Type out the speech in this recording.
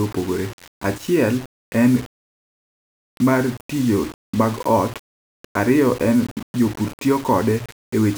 oogore. Achiel en mar tiyo mag ot. Ariyo en jopur tiyo kode eweche